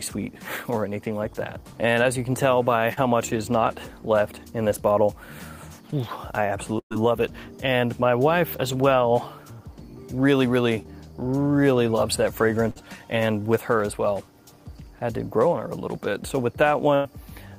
sweet or anything like that. And as you can tell by how much is not left in this bottle, I absolutely love it. And my wife as well really, really, really loves that fragrance and with her as well had to grow on her a little bit. So with that one,